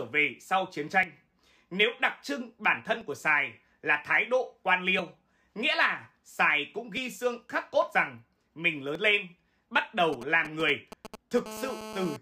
về sau chiến tranh. Nếu đặc trưng bản thân của Sài là thái độ quan liêu Nghĩa là Sài cũng ghi xương khắc cốt rằng mình lớn lên, bắt đầu làm người thực sự từ